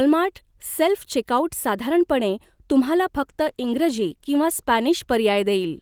Walmart self checkout साधारणपणे तुम्हाला फक्त इंग्रजी किंवा स्पॅनिश पर्याय देईल.